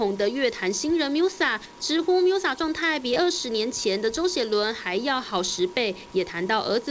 捧的乐坛新人 Musa，直呼 Musa 状态比二十年前的周杰伦还要好十倍。也谈到儿子